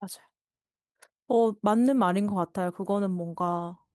맞아요. 어, 맞는 말인 것 같아요. 그거는 뭔가